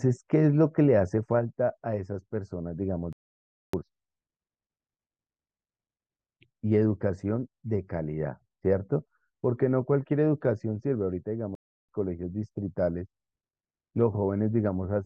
¿qué es lo que le hace falta a esas personas, digamos, recursos? Y educación de calidad, ¿cierto? Porque no cualquier educación sirve. Ahorita, digamos, colegios distritales, los jóvenes, digamos, hacen